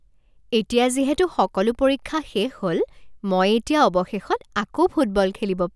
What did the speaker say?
এতিয়া যিহেতু সকলো পৰীক্ষা শেষ হ'ল মই এতিয়া অৱশেষত আকৌ ফুটবল খেলিব